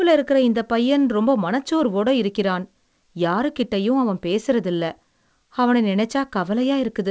இருக்குற இந்தப் பையன் ரொம்ப மனச்சோர்வோட இருக்கிறான். யாருக்கிட்டயும் அவன் பேசுறதில்லை. அவன நெனச்சா கவலையா இருக்குது.